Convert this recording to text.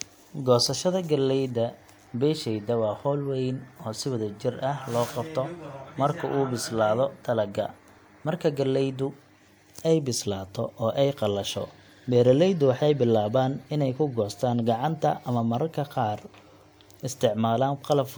Goosashada galleyda beeshayda waa hawl weyn oo si wadajir ah loo qabto marka uu bislaado dalagga. Marka galleydu ay bislaato oo ay qalasho, beeraleydu waxay bilaabaan inay ku goostaan gacanta ama marmarka qaar isticmaalaan qalab